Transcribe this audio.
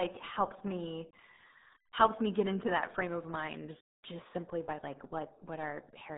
like helps me helps me get into that frame of mind just simply by like what what our hair